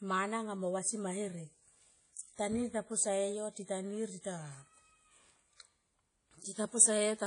mana nga mo vasi ma herek. Tanir ta po sae yo ti ta nir tito, tita po sae yo ta